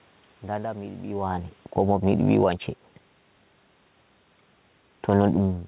nda nda mi yidu mbi wane, ko bo mi yidu mbi wance to n dum